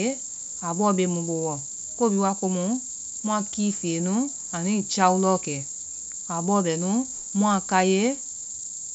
abɔɔ bee mu boowɔ, ko bihi waa komu mua kii feya nu anui jawao lɔɔ kɛ, a bɔɔ bɛnu, mua kaiyee,